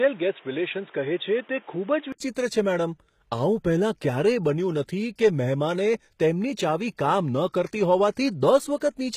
Hotel guest relations કહે છે, તે ખૂબ જ વિચિત્ર છે, મેડમ. આવું પહેલા ક્યારેય બન્યું નથી કે મહેમાને તેમની ચાવી કામ ન કરતી હોવાથી દસ વખત નીચે